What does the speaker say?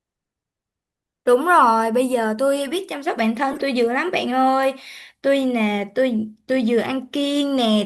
Đúng rồi, bây giờ tôi biết chăm sóc bản thân tôi dữ lắm bạn ơi. Tôi nè, tôi tôi vừa ăn kiêng nè,